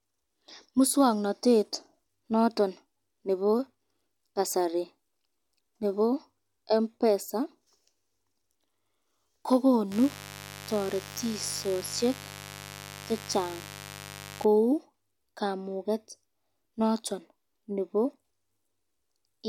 Muswoknotet noton nebo kasari nebo Mpesa ,ko konu teretisosyek chechang, kou kamuket noton nebo